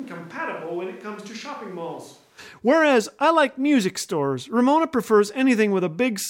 incompatible when it comes to shopping malls. Whereas I like music stores, Ramona prefers anything with a big